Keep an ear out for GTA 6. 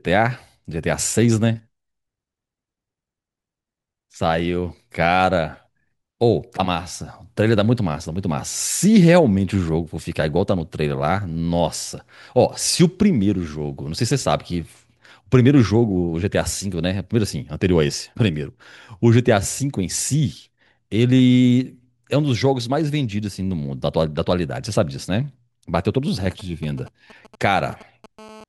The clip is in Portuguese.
GTA, GTA 6, né? Saiu. Cara, Ou, tá massa. O trailer dá muito massa, dá muito massa. Se realmente o jogo for ficar igual tá no trailer lá, nossa. Ó, se o primeiro jogo, não sei se você sabe que o primeiro jogo, o GTA V, né? Primeiro assim, anterior a esse, primeiro. O GTA V em si, ele é um dos jogos mais vendidos assim no mundo da atua- da atualidade. Você sabe disso, né? Bateu todos os recordes de venda. Cara,